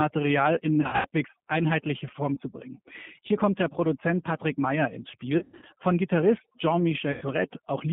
Material in eine halbwegs einheitliche Form zu bringen. Hier kommt der Produzent Patrick Meyer ins Spiel, von Gitarrist Jean-Michel Tourette, auch